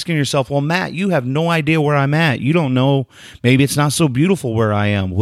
yourself, well, Matt, you have no idea where I'm at. You don't know. Maybe it's not so beautiful where I am.